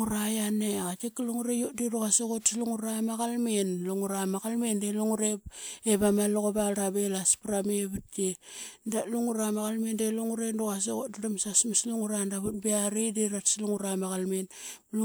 Lungura yiani qaitika lungure i ut de quasik utas lungura ma qalmin. Lungura ma qalmin di lungura ip iva ma luqup arla bilas pra mevatki. Da lungura ma qalmin de lungura da quasik utdrlam sa smas lungura davut ba yiari de ratas lungura ma qalmin.